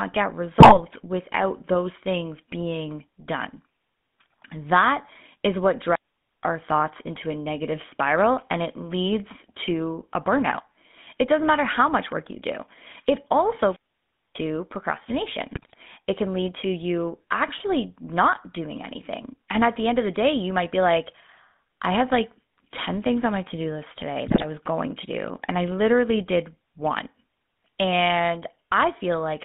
get results without those things being done. That is what thoughts into a negative spiral and it leads to a burnout. It doesn't matter how much work you do. It also to procrastination. It can lead to you actually not doing anything. And at the end of the day, you might be like, I had like 10 things on my to do list today that I was going to do, and I literally did one. And I feel like